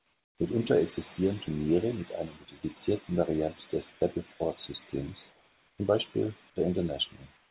Mitunter existieren Turniere mit einer modifizierten Variante des Stableford-Systems, zum Beispiel The International.